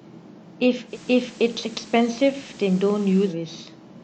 if it's expensive then don't use their service